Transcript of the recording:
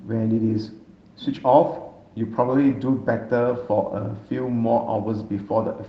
when it is switch off you probably do better for a few more hours before the